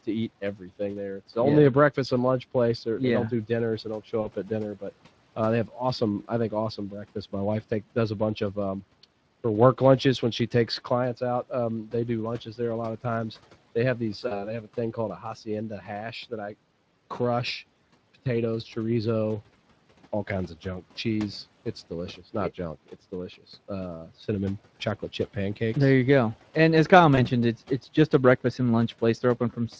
to eat everything there. It's only yeah. a breakfast and lunch place. They're, they yeah. don't do dinners. They don't show up at dinner, but uh, they have awesome, I think, awesome breakfast. My wife take does a bunch of um, her work lunches when she takes clients out. Um, they do lunches there a lot of times. They have these. they have a thing called a hacienda hash that I crush potatoes, chorizo, all kinds of junk, cheese. It's delicious. Not junk. It's delicious. Uh, cinnamon chocolate chip pancakes. There you go. And as Kyle mentioned, it's it's just a breakfast and lunch place. They're open from